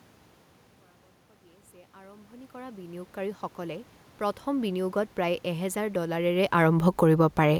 বিশেষজ্ঞই পৰামৰ্শ দিয়ে যে আৰম্ভণি কৰা বিনিয়োগকাৰীসকলে প্ৰথম বিনিয়োগত প্ৰায় এহেজাৰ ডলাৰেৰে আৰম্ভ কৰিব পাৰে।